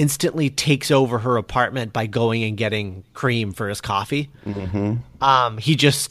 instantly takes over her apartment by going and getting cream for his coffee. Mm-hmm. Um, he just